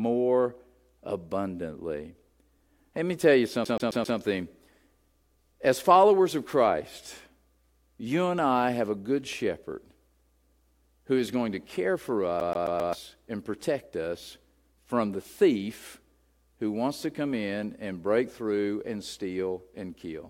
more abundantly. Let me tell you something. As followers of Christ, you and I have a good shepherd who is going to care for us and protect us from the thief who wants to come in and break through and steal and kill.